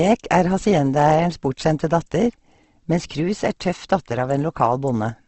Hayek er haciendaeierens bortskjemte datter, mens Cruz er tøff datter av en lokal bonde.